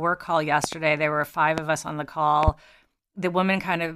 work call yesterday. There were five of us on the call. The woman kind of